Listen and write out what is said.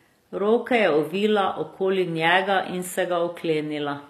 Roke je ovila okoli njega in se ga oklenila.